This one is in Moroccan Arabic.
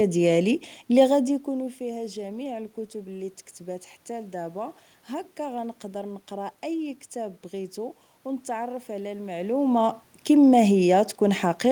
ديالي اللي غادي اكونو فيها جميع الكتب اللي تكتبات حتى لدبا هكا غنقدر نقرا اي كتاب بغيتو و نتعرف على المعلومة كيما هي تكون حقيقية